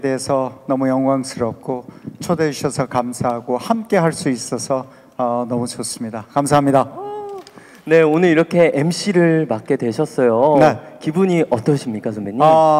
돼서 너무 영광스럽고 초대해 주셔서 감사하고 함께 할 수 있어서 어, 너무 좋습니다. 감사합니다. 네, 오늘 이렇게 MC를 맡게 되셨어요. 네. 기분이 어떠십니까, 선배님?